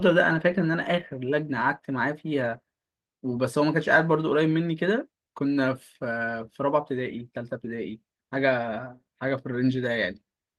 ده انا فاكر ان انا اخر لجنه قعدت معاه فيها وبس هو ما كانش قاعد برضو قريب مني كده كنا في في رابعه ابتدائي ثالثه ابتدائي حاجه حاجه في الرينج ده يعني